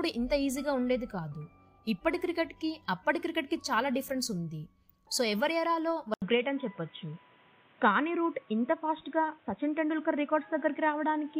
ఇంత ఈజీగా ఉండేది కాదు ఇప్పటి క్రికెట్కి అప్పటి క్రికెట్కి చాలా డిఫరెన్స్ ఉంది సో ఎవరి ఎరాలో వాళ్ళు గ్రేట్ అని చెప్పొచ్చు కానీ రూట్ ఇంత ఫాస్ట్గా సచిన్ టెండూల్కర్ రికార్డ్స్ దగ్గరికి రావడానికి